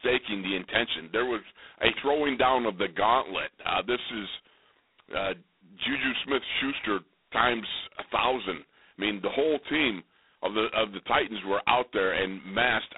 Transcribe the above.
mistaking the intention. There was a throwing down of the gauntlet. Uh, this is uh, Juju Smith Schuster times a thousand. I mean, the whole team of the of the Titans were out there and massed